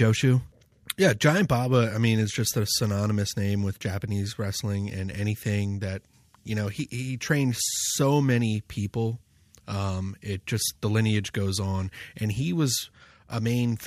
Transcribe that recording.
Choshu. Yeah, Giant Baba, I mean, is just a synonymous name with Japanese wrestling and anything that, you know, he, he trained so many people. Um, it just, the lineage goes on. And he was a main